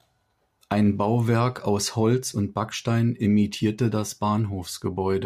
Ein Bauwerk aus Holz und Backstein imitierte das Bahnhofsgebäude.